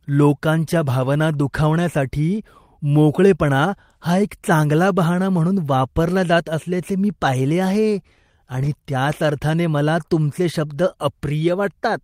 लोकांच्या भावना दुखावण्यासाठी मोकळेपणा हा एक चांगला बहाणा म्हणून वापरला जात असल्याचे मी पाहिले आहे आणि त्याच अर्थाने मला तुमचे शब्द अप्रिय वाटतात.